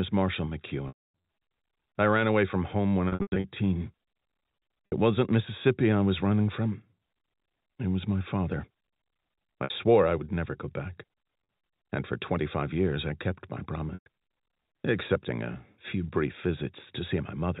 is Marshall McEwen. I ran away from home when I was 18. It wasn't Mississippi I was running from, it was my father. I swore I would never go back. And for 25 years, I kept my promise, excepting a few brief visits to see my mother.